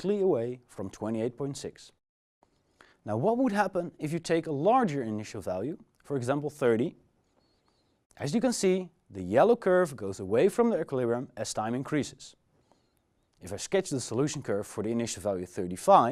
away from 28.6. Now what would happen if you take a larger initial value, for example 30? As you can see, the yellow curve goes away from the equilibrium as time increases. If I sketch the solution curve for the initial value 35,